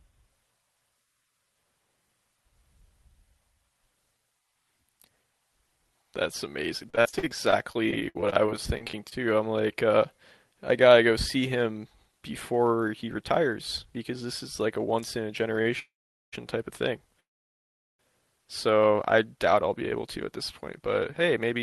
That's amazing. That's exactly what I was thinking, too. I'm like, uh, I gotta go see him before he retires because this is like a once in a generation type of thing. So I doubt I'll be able to at this point. But hey, maybe